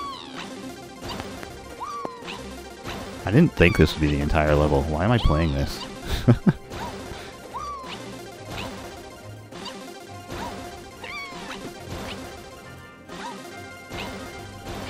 I didn't think this would be the entire level. Why am I playing this?